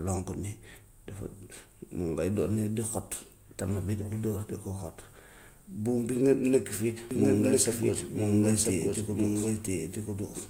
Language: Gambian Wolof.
lonk nii, dafa mun ngay dóor nii di xott, tama bi di ko dóor di ko xott, buum bi nga nekk fii moom ngay moom ngay kii yee di ko dóor,